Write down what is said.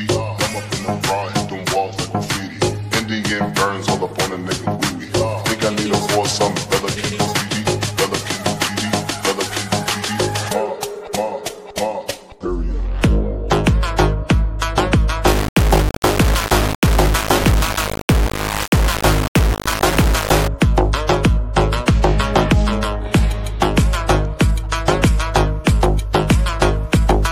I'm up in the wrong.